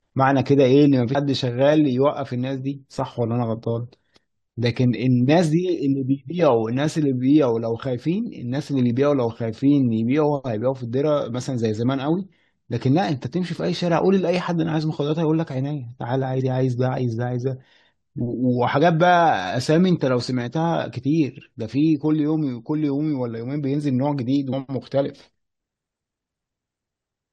معنى كده ايه ان مفيش حد شغال يوقف الناس دي صح ولا انا غلطان لكن الناس دي اللي بيبيعوا الناس اللي بيبيعوا لو خايفين الناس اللي بيبيعوا لو خايفين يبيعوا هيبيعوا في الدره مثلا زي زمان قوي لكن لا انت تمشي في اي شارع قول لاي حد انا عايز مخدرات هيقول لك عينيا تعالى عايز ايه عايز ده عايز ده عايز ده و- وحاجات بقى اسامي انت لو سمعتها كتير ده في كل يوم كل يوم ولا يومين بينزل نوع جديد ونوع مختلف